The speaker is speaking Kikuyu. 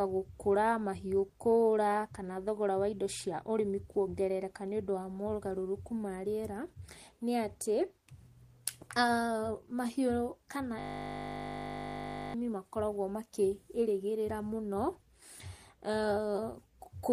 gũkũra, mahiũ kũũra, kana thogora wa indo cia ũrĩmi kwongerereka nĩũndũ wa wongerereku wa rĩera, nĩatĩ, mahiũ kana arĩmi makoragwo makĩĩrĩgĩrĩra mũno,